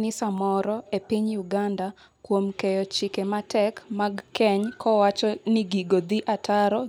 kanisa moro e piny Uganda kuom keyo chike matek mag keny kowacho ni gigo dhi ataro